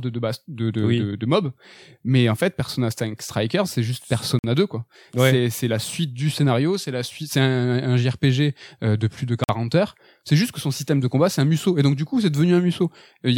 de, mobs. Mais en fait, Persona 5 Strikers, c'est juste Persona 2, quoi. C'est la suite du scénario, c'est la suite, c'est un, un, JRPG euh, de plus de 40 heures c'est juste que son système de combat, c'est un musso. Et donc, du coup, c'est devenu un musso. Euh,